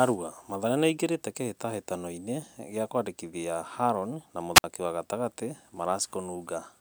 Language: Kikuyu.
(Narua) Mathare nĩĩingĩrĩte kĩhĩtahĩtanoinĩ gĩa kwandĩkithia Harũni na mũthaki wa gatagatĩ Maraci Kununga.